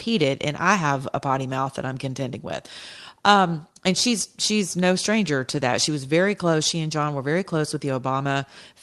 repeat it, and I have a potty mouth that I'm contending with. Um, and she's she's no stranger to that. She was very close. She and John were very close with the Obama